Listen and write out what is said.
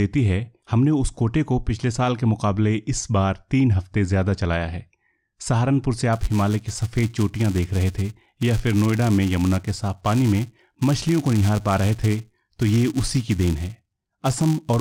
देती है हमने उस कोटे को पिछले साल के मुकाबले इस बार तीन हफ्ते ज्यादा चलाया है सहारनपुर से आप हिमालय की सफेद चोटियां देख रहे थे या फिर नोएडा में यमुना के साफ पानी में मछलियों को निहार पा रहे थे तो ये उसी की देन है असम और